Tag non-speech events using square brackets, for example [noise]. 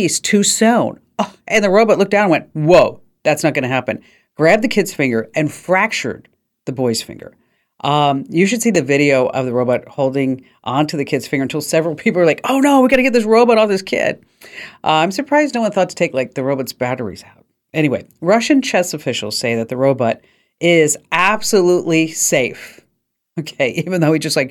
too soon. Oh, and the robot looked down and went, Whoa, that's not going to happen. Grabbed the kid's finger and fractured the boy's finger. Um, you should see the video of the robot holding onto the kid's finger until several people are like, "Oh no, we got to get this robot off this kid." Uh, I'm surprised no one thought to take like the robot's batteries out. Anyway, Russian chess officials say that the robot is absolutely safe. [laughs] Okay, even though he just like